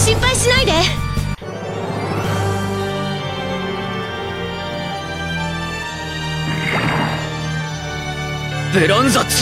心配しないでブロンゾ28消